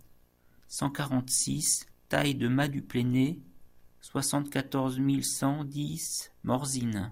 cent quarante-six taille de Mas du Pleney, soixante-quatorze mille cent dix Morzine